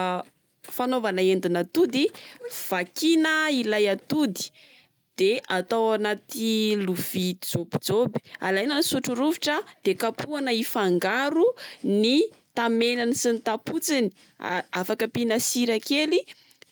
fanaovana endin'atody: vakiana ilay atody de atao anaty lovia jôbijôby. Alaina ny sotro rovitra, de kapohana hifangaro ny tamenany sy ny tapotsiny. Afaka ampiana sira kely.